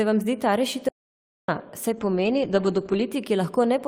vam zdi ta rešitev saj pomeni, da bodo politiki lahko